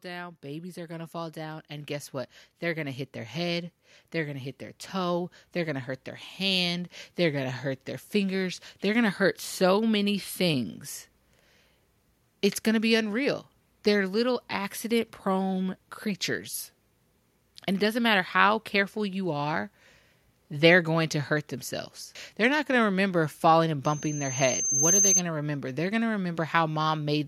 down, babies are going to fall down, and guess what? They're going to hit their head, they're going to hit their toe, they're going to hurt their hand, they're going to hurt their fingers, they're going to hurt so many things. It's going to be unreal. They're little accident prone creatures. And it doesn't matter how careful you are they're going to hurt themselves. They're not going to remember falling and bumping their head. What are they going to remember? They're going to remember how mom made